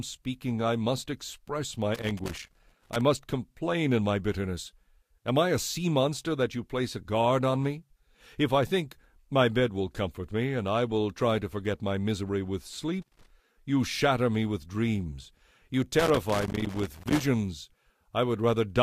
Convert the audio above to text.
speaking. I must express my anguish. I must complain in my bitterness. Am I a sea monster that you place a guard on me? If I think my bed will comfort me, and I will try to forget my misery with sleep, you shatter me with dreams. You terrify me with visions. I would rather die